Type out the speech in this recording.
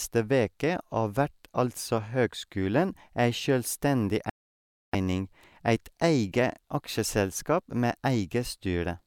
neste veke av vert altså høgskulen ei sjølvstendig eining, eit eige aksjeselskap med eige styre.